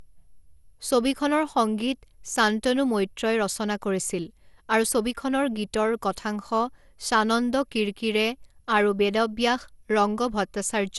ছবিখনৰ সংগীত শান্তনু মৈত্ৰই ৰচনা কৰিছিল আৰু ছবিখনৰ গীতৰ কথাংশ স্বানন্দ কিৰকিৰে আৰু বেদাব্যাস ৰংগভট্টাচাৰ্যই